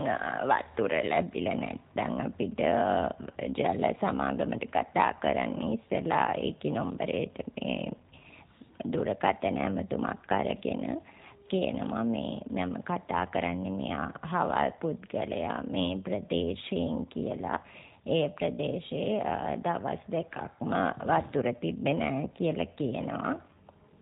වතුර ලැබිලා නැත්තන් අපිට ජල සමාගමට කතා කරන්න ඉස්සෙල්ලා ඒකෙ නොම්බරේට දුරකථන ඇමතුමක් අරගෙන කියනවා මම කතා කරන්නේ අහවල් පුද්ගලයා මේ ප්‍රදේශයෙන් කියලා. ඒ ප්‍රදේශයේ දවස් දෙකක්ම වතුර තිබ්බේ නෑ කියලා කියනවා.